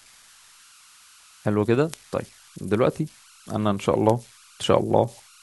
حلو كده طيب دلوقتي انا ان شاء الله ان شاء الله